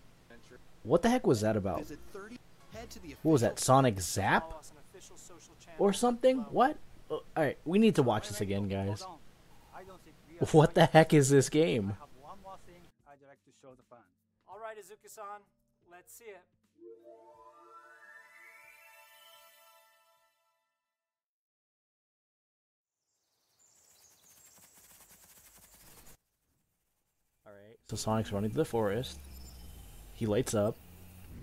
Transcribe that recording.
What the heck was that about? What was that, Sonic Zap? Or something? What? Alright, we need to watch this again, guys. What the heck is this game? Alright, san let's see it. Alright, so Sonic's running through the forest. He lights up.